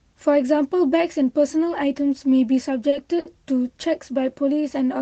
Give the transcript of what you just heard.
for example bags and personal items may be subjected to checks by police and